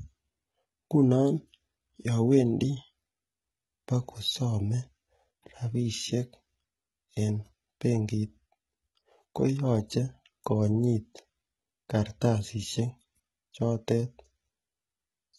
nguno yawendi pakosame rapishek eng penkit koyache konyit karatasishek chote